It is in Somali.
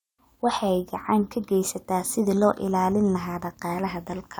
waxay gacan ka geysataa sidii loo ilaalin lahaa dhaqaalaha dalka.